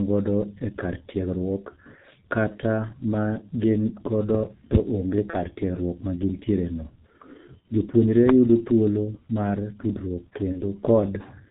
godo e kar tiegruok kata magin godo to onge e kar tiegruok ma gintiereno. Jopuonjre yudo thuolo mar tudruok kendo kod